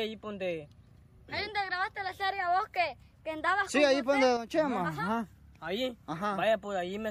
allí donde... Ahí donde grabaste la serie a vos que, que andabas Sí, con ahí donde Don Chema. Ajá. Ajá. Allí. Ajá. Vaya, por allí me